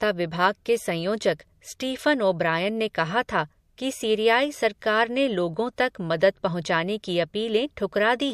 विभाग के संयोजक, स्टीफ़न ओ ब्रायन ने कहा था, कि सीरियाई सरकार ने लोगों तक मदद पहुंचाने की अपीलें ठुकरा दी